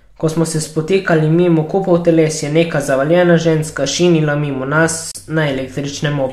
Ko smo se spotikali mimo kupov teles, je neka zavaljena ženska šinila mimo nas na električnem